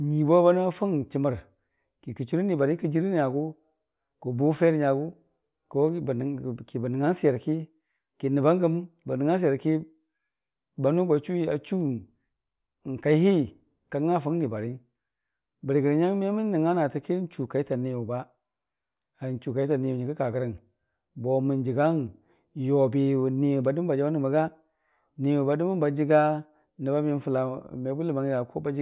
nyuii bo banʊ a fʊng n'chəmər, kikə churə nibarikə jɨrɨ nyagʊ, kə bʊ fer nyagʊ ki bə nəngngang swer ki, ki nəbban giyəm bə nəngngang swiyer ki banʊ bwechʊwi achu n'kaihi ka nga afʊng nibariyəng, bərigərə nyang memən, nəngnga naatə kənchu kaita niyʊ n'chu kaita niyʊ nyəri kə kagərəng, bo mən jəgang obiya niyʊ ba dəmən ba jaʊ nammə ga? Badəmən ba jəga nəbba miyəm fəla me bwiləməngngi ga, ba